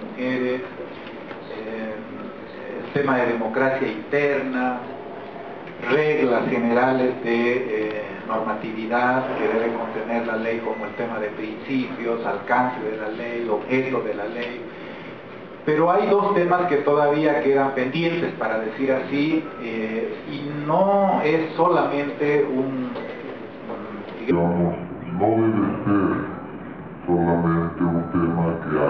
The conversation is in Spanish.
mujeres, tema de democracia interna, reglas generales de eh, normatividad que debe contener la ley como el tema de principios, alcance de la ley, objeto de la ley. Pero hay dos temas que todavía quedan pendientes, para decir así, eh, y no es solamente un, digamos, no debe ser solamente un tema que